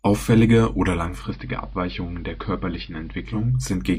Auffällige oder langfristige Abweichungen der körperlichen Entwicklung sind